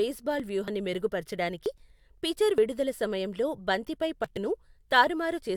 baseball వ్యూహాన్ని మెరుగుపరచడానికి, pitcher విడుదల సమయంలో బంతిపై పట్టును తారుమారు